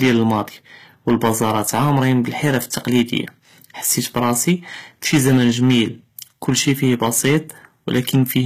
דיאל למאדִי ו לְבָּאזָארָאת מעמרין בִּלחִרַף לתקלִידִיָה חסית בִּראסִי פי זמָן גְ׳מִיל כֻּל שי פִיהָא בסִיט ולכִּין פִיהָא